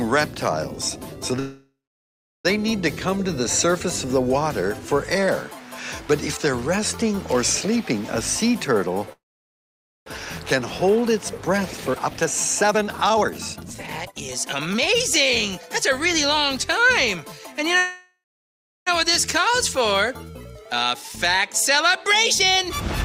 reptiles, so they need to come to the surface of the water for air. But if they're resting or sleeping, a sea turtle can hold its breath for up to seven hours. That is amazing! That's a really long time. And you know what this calls for? A fact celebration!